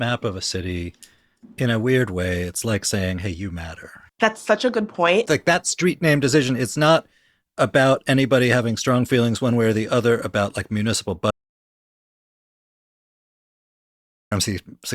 map of a city in a weird way, it's like saying, "Hey, you matter." That's such a good point. Like that street name decision, it's not about anybody having strong feelings one way or the other about like municipal budgeting programs he